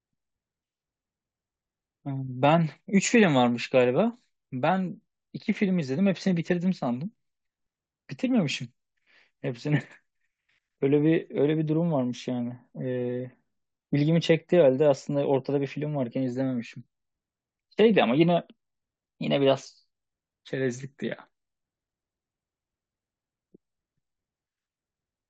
Ben 3 film varmış galiba. Ben 2 film izledim. Hepsini bitirdim sandım. Bitirmemişim hepsini. Öyle bir öyle bir durum varmış yani. Ee, ilgimi çektiği halde aslında ortada bir film varken izlememişim. Şeydi ama yine yine biraz Çerezlikti ya.